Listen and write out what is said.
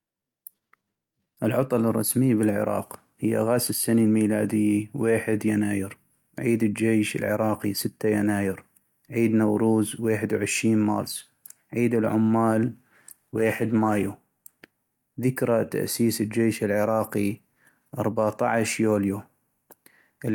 العطل الرسمي بالعراق هي، غاس السني الميلاديي( ويحد يناير)، عيد الجيش العراقي( ستي يناير)، عيد نوروز(ويحد وعشين مارس)،عيد العمال (ويحد مايو) ،ذكرى تأسيس الجيش العراقي ( اربطعش يوليو)